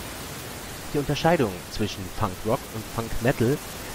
Die Unterscheidung zwischen Funk Rock und Funk Metal